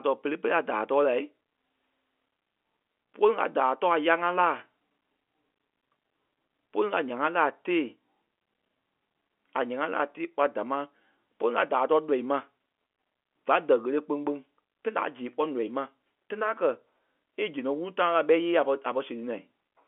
tɔɔ pere pere a daai tɔɔ lai. Póni a taai tɔɔ a yá ŋa láa. Póni a yà ŋa láa tée. A yà ŋa láa tée kpɔ́ a damaa. Póni a daai tɔɔ lɔii ma. Va dɛ̀ ɣele kpeŋ kpeŋ. Tãi ta a zee kpɔ́ nɔii ma. Tãi ta a kɛ e see nɔ wúru tãɣa ɓɛ iyee a pɔri- pɔri séri naa.